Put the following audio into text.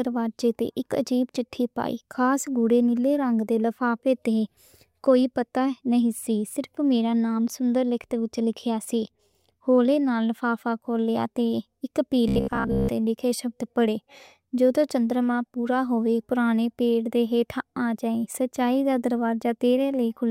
دروازے تے اک عجیب چٹھی پائی، خاص گہرے نیلے رنگ دے لفافے تے کوئی پتا نہیں سی۔ صرف میرا ناں لکھیا سی۔ ہولے نال لفافہ کھول لیا تے اک پیلے کاغذ تے لکھے شبد پڑھے۔ جو تو چن منڈلا پورا ہو جائے، پرانے پیڑ دے تھلے آ جائیں۔ سچائی دا دروازہ تیرے لئی کھل